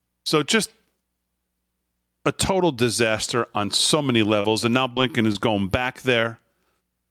So just a total disaster on so many levels. And now Blinken is going back there.